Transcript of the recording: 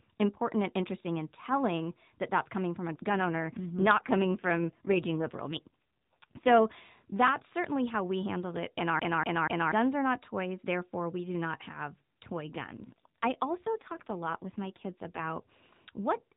important and interesting and telling that that's coming from a gun owner, mm-hmm. not coming from raging liberal me. So that's certainly how we handled it in our Guns are not toys, therefore, we do not have toy guns. I also talked a lot with my kids about what